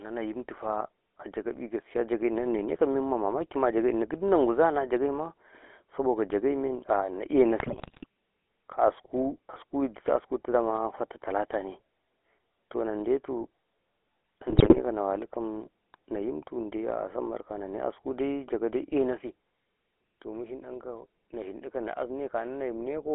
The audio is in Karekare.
na yuntu faa, a Jagai ƃi, dan jire jaga'iinin na ne nau kau men ma mamaki ma a jugay, gidi na gu ja nau a na eh na si, ka askun askun alutau, daman fatta tala'ta ne toh nan de tu ale ne tu na wali kam, na yuntu na dai a sai marka, na nay asku dai, ii jaga dai ina si, toh mu shinɗan kau, na shinɗan ka na as say ka ni na yin ne